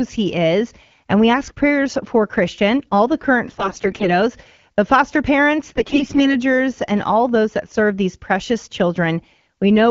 he is. And we ask prayers for Christian, all the current foster kiddos, the foster parents, the case managers, and all those that serve these precious children. We know